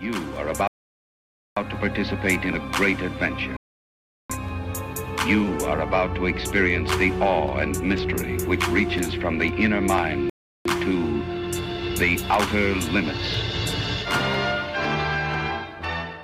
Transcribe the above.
You are about to participate in a great adventure. You are about to experience the awe and mystery which reaches from the inner mind to the outer limits